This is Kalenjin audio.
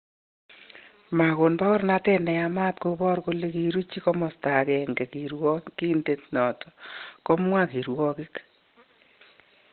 Makon paornatet neyamat kobor kole kiruchi komasta agenge kirwakindet noton , komwa kirwokgik